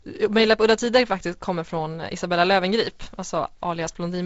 Mejla på udda tider faktiskt kommer från Isabella Lövengrip, alltså alias Blondinbella.